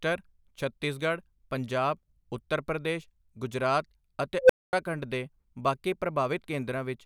ਛੱਤੀਸਗਡ਼੍ਹ, ਪੰਜਾਬ, ਉੱਤਰ ਪ੍ਰਦੇਸ਼, ਗੁਜਰਾਤ ਅਤੇ ਉੱਤਰਾਖੰਡ ਦੇ ਬਾਕੀ ਪ੍ਰਭਾਵਿਤ ਕੇਂਦਰਾਂ ਵਿਚ